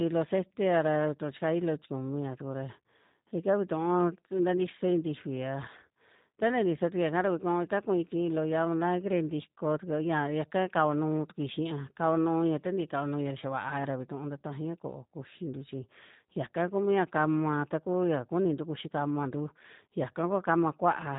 lo'o cete a ra vítu chikaii lo tikumi a tukú ra ika vitu'u nta ntisoi ntifi a ta nta ntiso tukú'ia ka ra vitu ika ku'i kii lo ya'a minankre ntiko tukú ña yaka kava nuu tuki xi'a kava nuu ia ta ntii kava nu ia ra xa va'a ra vítu nta tajia ko'o kuxi ntu chi yaka ka kumia kama takuu ya kuni ntu kuxi kama ntu yaka kúa kama kua'a.